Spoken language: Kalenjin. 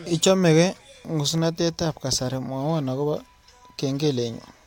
Ichamegee ngusnatetab kasari mwawon agoba kengelenyu